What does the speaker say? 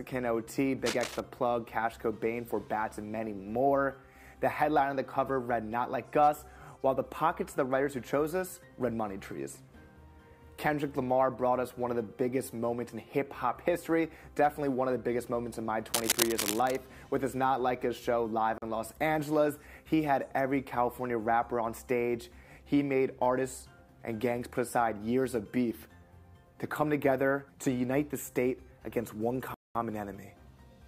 OT, Big X the Plug, Cash Cobain, 4batz, and many more. The headline on the cover read Not Like Us, while the pockets of the writers who chose us read Money Trees. Kendrick Lamar brought us one of the biggest moments in hip hop history, definitely one of the biggest moments in my 23 years of life. With his Not Like Us show live in Los Angeles, he had every California rapper on stage. He made artists and gangs put aside years of beef to come together to unite the state against one common enemy